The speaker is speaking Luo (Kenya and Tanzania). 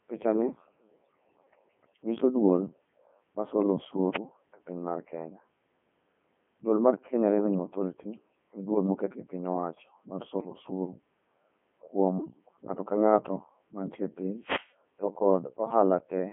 Picha ni nyiso duol ma solo osuru e piny mar Kenya. Duol mar Kenya revenue authourity e duol moket gi piny owacho mar solo osuru kuom ng'ato ka ng'ato mantie epiny to kod ohala tee